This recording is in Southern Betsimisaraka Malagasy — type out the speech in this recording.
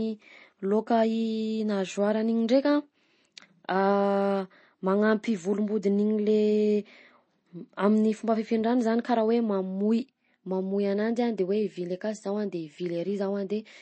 laoka i nageoire-ny igny ndraika: magnampy volom-bodiny igny le amin'ny fifindrany zany karaha hoe mamoy, mamoy ananjy a de hoe hivily akatsy zao a de hivily ary zao a, de